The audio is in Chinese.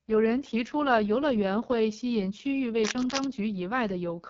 有人提出了，游乐园会吸引区域卫生当局以外的游